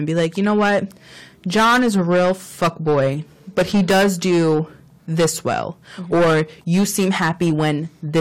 and be like, you know what? John is a real fuck boy, but he does do this well. Mm-hmm. Or you seem happy when this